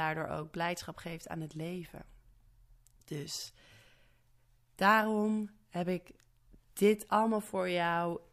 daardoor ook blijdschap geeft aan het leven. Dus daarom heb ik dit allemaal voor jou